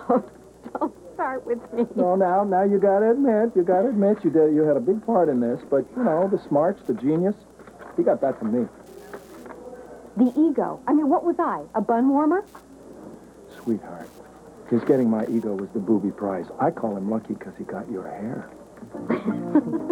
Oh, don't start with me. No, now, now you gotta admit, you gotta admit you did, you had a big part in this, but, you know, the smarts, the genius, he got that from me. The ego. I mean, what was I? A bun warmer? Sweetheart, his getting my ego was the booby prize. I call him lucky because he got your hair.